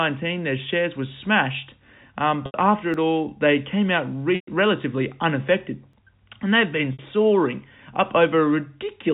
19 their shares were smashed, um, but after it all, they came out re- relatively unaffected. And they've been soaring up over a ridiculous